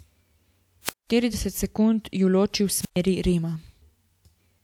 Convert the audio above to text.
Štirideset sekund ju loči v smeri Rima.